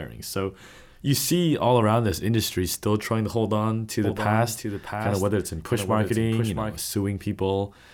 So you see all around this industry still trying to hold on to the past kind of whether it's in push marketing, you know, suing people